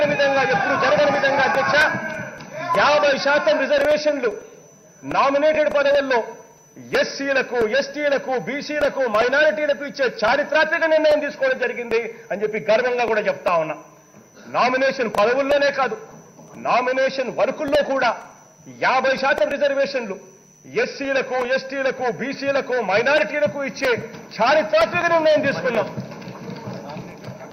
విధంగా ఎప్పుడు జరగని విధంగా అధ్యక్ష యాభై శాతం రిజర్వేషన్లు నామినేటెడ్ పదవుల్లో ఎస్సీలకు ఎస్టీలకు బీసీలకు మైనారిటీలకు ఇచ్చే చారిత్రాత్మక నిర్ణయం తీసుకోవడం జరిగింది అని చెప్పి గర్వంగా కూడా చెప్తా ఉన్నా నామినేషన్ పదవుల్లోనే కాదు నామినేషన్ వర్కుల్లో కూడా యాభై శాతం రిజర్వేషన్లు ఎస్సీలకు ఎస్టీలకు బీసీలకు మైనారిటీలకు ఇచ్చే చారిత్రాత్మక నిర్ణయం తీసుకున్నాం